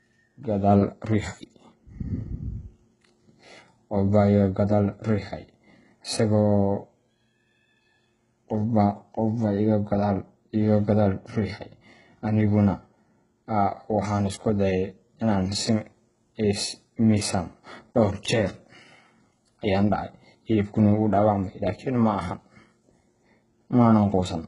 gadaal riixayay, aniguna waxaan isku dayayay inaan is miisaamo. Dhowr jeer ayaan dhacay, jilibkayguna wuu dhaawacmay, laakin ma aanan quusan.